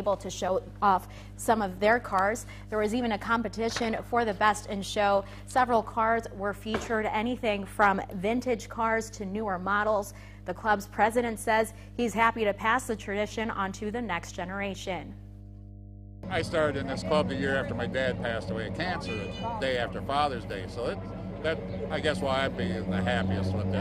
able to show off some of their cars. There was even a competition for the best in show. Several cars were featured, anything from vintage cars to newer models. The club's president says he's happy to pass the tradition on to the next generation. I started in this club the year after my dad passed away of cancer, the day after Father's Day. So it, that I guess why i would be the happiest with this